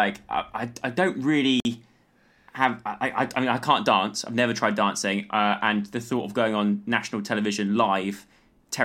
like, I, I, I don't really have. I, I, mean, I can't dance. I've never tried dancing, uh, and the thought of going on national television live